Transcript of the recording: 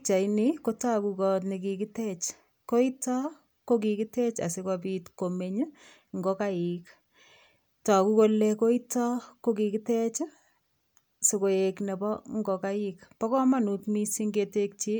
pichaini kotoku koot nekikitech, koito ko kikitech asikobit komeny ing'okaik, tokuu kelee koito kokikitech sikoik nebo ing'okaik bokomonut mising ketekyi